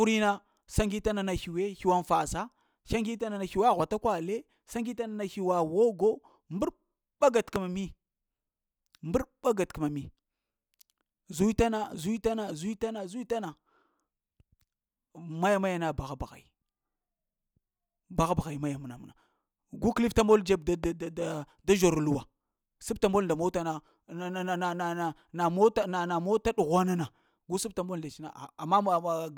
Cuhuri na saŋgi ta nana sliwe, shwan fassa saŋgita nana sliwa ghwata kwale, saŋgita nana sliwa ogo, mbəer ɓa gat kəma mi mbəer ɓa gatkəma mi, zui-ta-na, zui-ta-na, zui-ta-na, zui-ta-na maya-maya na. Baha-baha ya baha-baha maya-maya mna gu kəelefta mol dzeb da-da-da-da zhur luwa, sabta mal nda mota na na-na-na-na-na, na məta na-na mota ɗughwan na na, gu sabta mol ndets na pha ma-ma